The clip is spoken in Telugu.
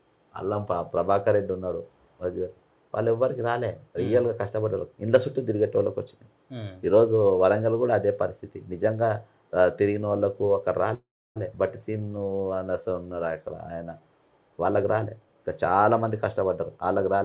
అల్లం ప్రభాకర్ రెడ్డి ఉన్నాడు వాళ్ళు ఎవ్వరికి రాలే రియల్గా కష్టపడ్డ వాళ్ళకి ఇండ్ల చుట్టూ తిరిగేటోళ్ళకి వాళ్ళకి వచ్చినాయి ఈరోజు వరంగల్ కూడా అదే పరిస్థితి నిజంగా తిరిగిన వాళ్ళకు ఒక రాలే బట్టి తిన్ను అనేసి ఉన్నారు అక్కడ ఆయన వాళ్ళకి రాలే ఇంకా చాలామంది కష్టపడ్డారు వాళ్ళకి రాలే